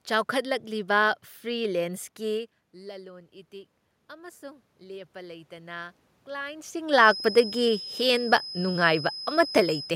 ꯆꯥꯎꯈꯠꯂꯛꯂꯤꯕ ꯐ꯭ꯔꯤꯂꯦꯟꯁꯒꯤ ꯂꯂꯣꯟ ꯏꯇꯤꯛ ꯑꯃꯁꯨꯡ ꯂꯦꯞꯄ ꯂꯩꯇꯅ ꯀ꯭ꯂꯥꯏꯟꯠꯁꯤꯡ ꯂꯥꯛꯄꯗꯒꯤ ꯍꯦꯟꯕ ꯅꯨꯡꯉꯥꯏꯕ ꯑꯃꯠꯇ ꯂꯩꯇꯦ